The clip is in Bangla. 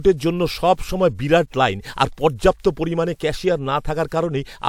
জন্য সবসময় বিরাট লাইন আর পর্যাপ্ত পরিমাণে ক্যাশিয়ার না থাকার কারণেই